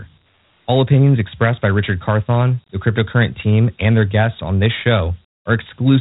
All opinions expressed by Richard Carthon, the Cryptocurrent team, and their guests on this show are exclusively